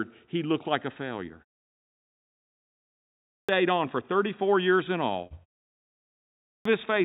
he looked like a failure. stayed on for 34 years in all his